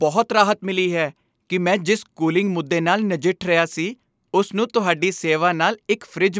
ਬਹੁਤ ਰਾਹਤ ਮਿਲੀ ਹੈ ਕਿ ਮੈਂ ਜਿਸ ਕੂਲਿੰਗ ਮੁੱਦੇ ਨਾਲ ਨਜਿੱਠ ਰਿਹਾ ਸੀ, ਉਸ ਨੂੰ ਤੁਹਾਡੀ ਸੇਵਾ ਨਾਲ ਇੱਕ ਫਰਿੱਜ